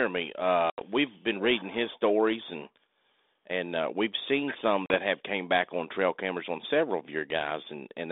Jeremy. Uh, we've been reading his stories and and uh, we've seen some that have came back on trail cameras on several of your guys, and and